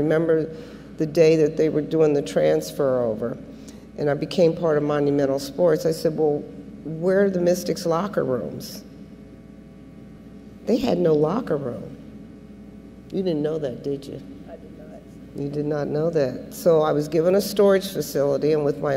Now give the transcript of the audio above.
remember the day that they were doing the transfer over, and I became part of Monumental Sports, I said, well, where are the Mystics locker rooms? They had no locker room. You didn't know that, did you? I did not. You did not know that. So I was given a storage facility, and with my